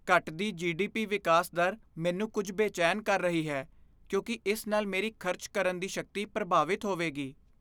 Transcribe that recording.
ਘਟਦੀ ਜੀ.ਡੀ.ਪੀ. ਵਿਕਾਸ ਦਰ ਮੈਨੂੰ ਕੁੱਝ ਬੇਚੈਨ ਕਰ ਰਹੀ ਹੈ ਕਿਉਂਕਿ ਇਸ ਨਾਲ ਮੇਰੀ ਖ਼ਰਚ ਕਰਨ ਦੀ ਸ਼ਕਤੀ ਪ੍ਰਭਾਵਿਤ ਹੋਵੇਗੀ।